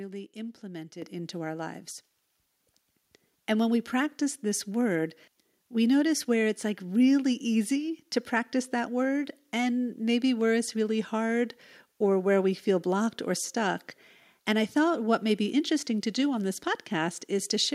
really implement it into our lives. And when we practice this word, we notice where it's like really easy to practice that word and maybe where it's really hard or where we feel blocked or stuck. And I thought what may be interesting to do on this podcast is to share